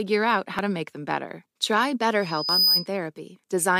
figure out how to make them better. Try BetterHelp Online Therapy, designed